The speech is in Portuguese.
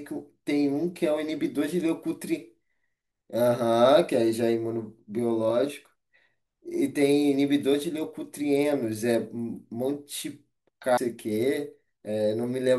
que tem um que é o inibidor de leucotrienina Aham, que aí já é imunobiológico. E tem inibidor de leucotrienos, é m- Monticarp, sei o quê. É, não me lembro